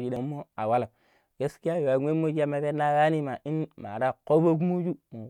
toruyidan mommo a wallan gaskiya yiyaumijank kamapenginari ma in mara ko kubechemu mu